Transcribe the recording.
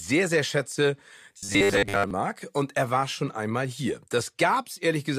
sehr, sehr schätze, sehr, sehr gerne mag und er war schon einmal hier. Das gab's ehrlich gesagt